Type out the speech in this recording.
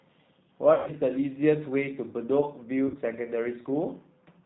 what is the easiest way to Bedok View Secondary School